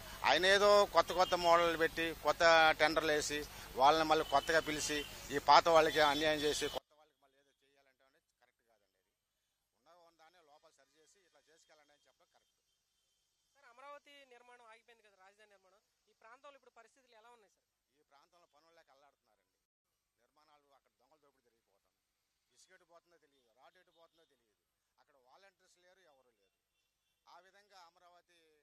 ఆయన ఏదో కొత్త కొత్త మోడల్ పెట్టి కొత్త టెండర్లు వేసి వాళ్ళని మళ్ళీ కొత్తగా పిలిచి ఈ పాత వాళ్ళకి అన్యాయం చేసి కొత్త వాళ్ళకి మళ్ళీ ఏదో చేయాలంటే అనేది కరెక్ట్ కాదండి అది ఉన్న ఉందానే లోపల సరిచేసి ఇట్లా చేసుకెళ్ళండి అని చెప్పడం కరెక్ట్ సార్ అమరావతి నిర్మాణం ఆగిపోయింది కదా రాజధాని నిర్మాణం ఈ ప్రాంతంలో ఇప్పుడు పరిస్థితులు ఎలా ఉన్నాయి సార్ ఈ ప్రాంతంలో పనులు లేక అల్లాడుతున్నారండి నిర్మాణాలు అక్కడ దొంగల దోపిడి జరిగిపోతుంది ఇసుకెటు పోతుందో తెలియదు రాడ్ ఎటు పోతుందో తెలియదు అక్కడ వాలంటీర్స్ లేరు ఎవరు లేరు ఆ విధంగా అమరావతిలో